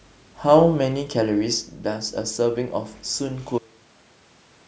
How Many Calories Does A Serving of Soon Kuih Have